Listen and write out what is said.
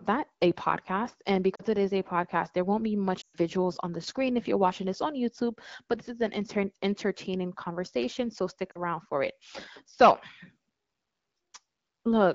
that, a podcast. And because it is a podcast, there won't be much visuals on the screen if you're watching this on YouTube, but this is an inter- entertaining conversation, so stick around for it. So, Look,